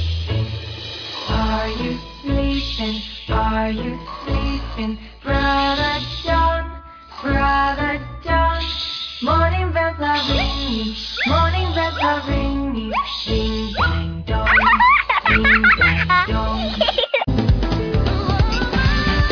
Are you sleeping? Are you sleeping? Brother John, brother John.